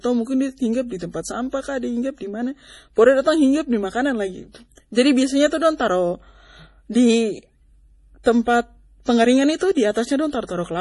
tau mungkin de hinggap di tempat sampah kah de hinggap dimana baru de datang hinggap di makanan lagi jadi biasanya itu dong taro di tempat pengeringan itu diatasnya dong taro taro